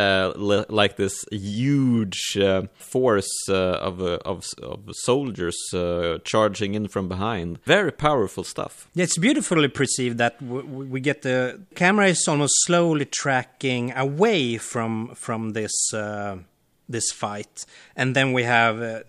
uh, like this huge uh, force uh, of, of, of soldiers charging in from behind very powerful stuff yeah it's beautifully perceived that w- we get the camera is almost slowly tracking away from from this this fight. And then we have uh,